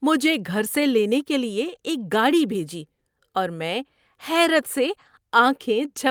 مجھے گھر سے لینے کے لیے ایک گاڑی بھیجی اور میں حیرت سے آنکھیں